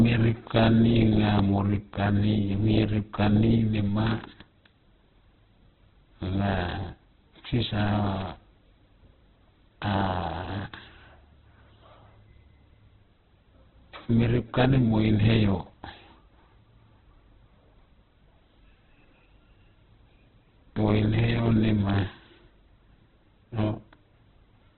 ripkanai nga mo ripkani yo me ye ripkani ma ang kusie sa a me ripkani mo in e yo no e yo nema